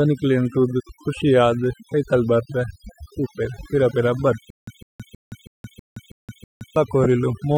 ദനികല് ഏന്ഥുദു കുശി അദു കൈതല് ബര്രേ। ഥുപേരു പിര പിര ബര്പേരു കോരിലു।